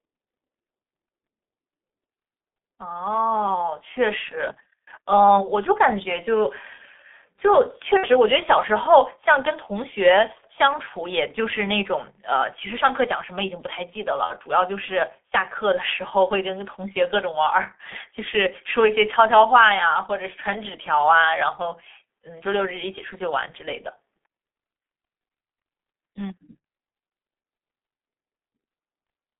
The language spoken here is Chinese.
哦，确实，嗯，我就感觉就就确实，我觉得小时候像跟同学相处，也就是那种呃，其实上课讲什么已经不太记得了，主要就是下课的时候会跟同学各种玩儿，就是说一些悄悄话呀，或者是传纸条啊，然后嗯，周六日一起出去玩之类的。嗯，